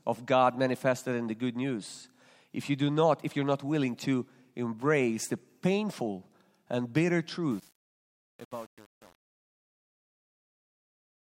of God manifested in the good news if you do not, if you're not willing to embrace the painful and bitter truth about yourself. That's part of the gospel.